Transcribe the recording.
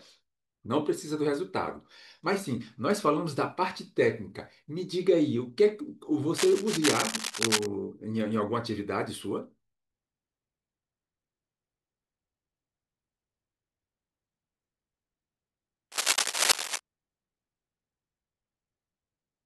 Não precisa do resultado. Mas sim, nós falamos da parte técnica. Me diga aí, o que é que o- você usa IA o- em, em alguma atividade sua?